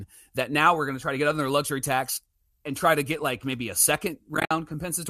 that now we're going to try to get under luxury tax and try to get like maybe a second round compensatory